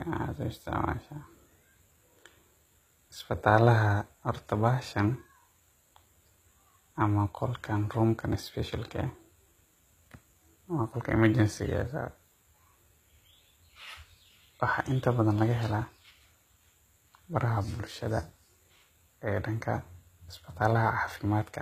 qolkan — room-kan special ah — waa qolka emergency-ga. Waxaa inta badan laga helo xarumaha bulshada ee dhanka isbitaalka